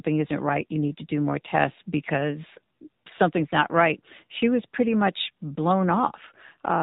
something isn't right, you need to do more tests because something's not right, she was pretty much blown off.